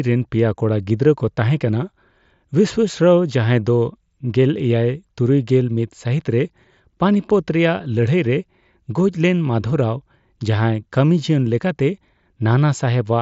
ᱨᱮᱱ ᱯᱮᱭᱟ ᱠᱚᱲᱟ ᱜᱤᱽᱨᱟᱹ ᱠᱚ ᱛᱟᱦᱮᱸ ᱠᱟᱱᱟ, ᱵᱤᱥᱣᱟᱥᱨᱟᱣ, ᱡᱟᱦᱟᱸᱭ ᱫᱚ ᱜᱮᱞᱮᱭᱟᱭ ᱛᱩᱨᱩᱭᱜᱮᱞ ᱢᱤᱛ ᱥᱟᱹᱦᱤᱛ ᱨᱮ ᱯᱟᱱᱤᱯᱚᱛ ᱨᱮᱭᱟᱜ ᱞᱟᱹᱲᱦᱟᱹᱭ ᱨᱮ ᱜᱚᱡ ᱞᱮᱱ, ᱢᱟᱜᱷᱚᱣᱨᱟᱣ, ᱡᱟᱦᱟᱸ ᱠᱟᱹᱢᱤᱡᱤᱭᱚᱱ ᱞᱮᱠᱟᱛᱮ ᱱᱟᱱᱟᱥᱟᱦᱮᱵ ᱣᱟᱜ